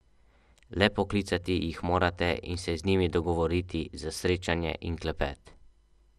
Le poklicati jih morate in se z njimi dogovoriti za srečanje in klepet.